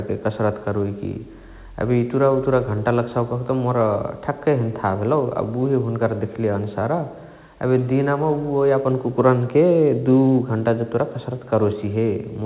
कसरत करोइकी । एबे इतुरा उतुरा घण्टा लगसाउ कहकेत मोर ठ्याकै हैने थाहा भेलउ । एबे उहे हुन्कर देखली अनुसार एबे दिनमा उअ यापन कुकुरहन्के दु घण्टा जतुरा कसरत करोसिहे ।